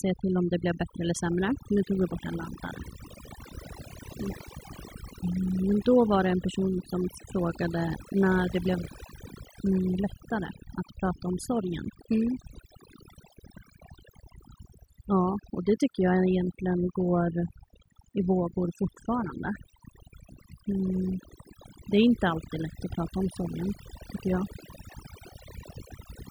säga till om det blev bättre eller sämre. För nu tog vi bort en laddare. Ja. Uh, men då var det en person som frågade när det blev lättare att prata om sorgen. Mm. Ja, och det tycker jag egentligen går i vågor fortfarande. Det är inte alltid lätt att prata om sorgen, tycker jag.